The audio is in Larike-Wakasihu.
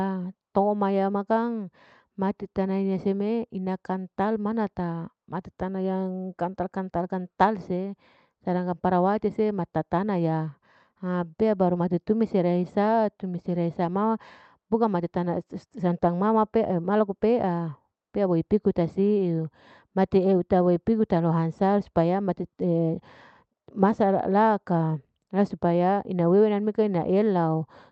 ya toma ya makang mati tana ina seme iter ina kantal manata, mati tana ung kantal manata, mati tana yang kantal kantal kantalse, sedangkan parawai mese maita tana ya, ha pea baru mati tumise riya isa, tumis se ruaiya bukang mate taba santabg nana ma loko pe, mati eu tau eu pihita lohansa, supaya mati'e masa la ka. la supaya ina weweu naka inau elau,